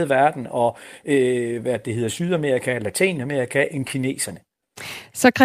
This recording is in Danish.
verden og øh, hvad det hedder Sydamerika, Latinamerika end kineserne. Så